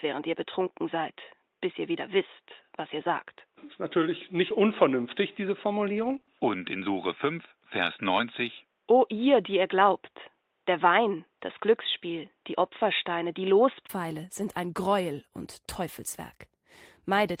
während ihr betrunken seid, bis ihr wieder wisst, was ihr sagt. ist natürlich nicht unvernünftig, diese Formulierung. Und in Sure 5, Vers 90. O ihr, die ihr glaubt, der Wein, das Glücksspiel, die Opfersteine, die Lospfeile sind ein Gräuel und Teufelswerk. Meidet